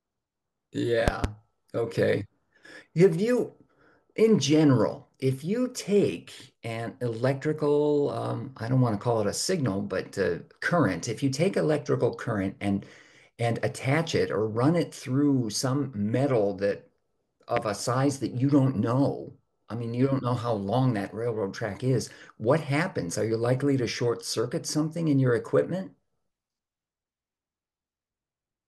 Yeah. Okay. If you, in general, if you take an electrical, um, I don't want to call it a signal, but uh, current, if you take electrical current and and attach it or run it through some metal that of a size that you don't know, I mean, you don't know how long that railroad track is, what happens? Are you likely to short circuit something in your equipment?